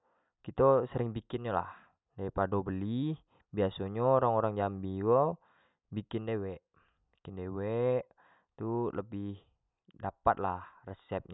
kito sering bikin lah dari pado beli biaso nyo orang-orang jambi ko bukin dewek, bikin dewek tu lebih dapat lah rsep